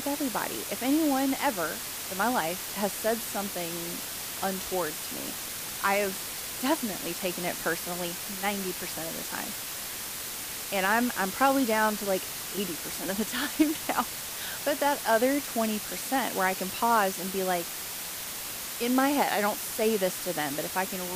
everybody. If anyone ever in my life has said something untoward to me, I have definitely taken it personally 90% of the time. And I'm I'm probably down to like 80% of the time now. But that other 20% where I can pause and be like, in my head, I don't say this to them, but if I can